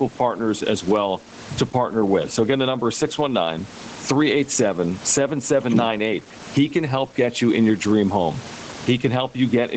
partners as well to partner with. So again, the number is 619 387 7798. He can help get you in your dream home he can help you get in